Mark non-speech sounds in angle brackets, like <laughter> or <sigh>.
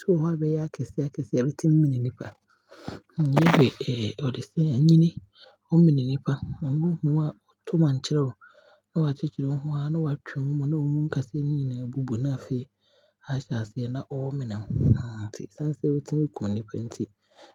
nso wɔ hɔ a bɛyɛ akɛseɛ akɛseɛ a bɛtumi mene nnipa, yɛhwɛ <hesitation> ɔde sɛn ɔnini a, ɔmene nnipa, ɔhunu wo a, ɔto mankyere wo na waakyekyere wo aa na waatwe wo mu aama wo nkasɛe nyinaa aabubu, na afei waahyɛ aseɛ na ɔɔmene wo <hesitation> nti ɛsiane sɛ ɔtumi kum nnipa nti na